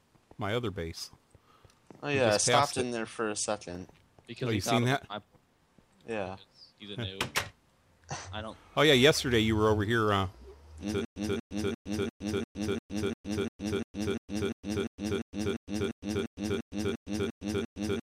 my other base. Oh yeah, I stopped in there for a second. Because oh, you seen that? I... yeah. a new. I don't. Oh yeah, yesterday you were over here uh, mm -hmm. new